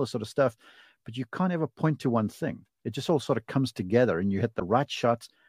this sort of stuff. But you can't ever point to one thing. It just all sort of comes together and you hit the right shots